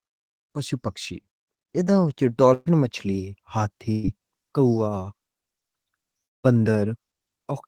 پشو پکشی اس وچ ڈولفن مچھلی، ہاتھی، کوا، بندر،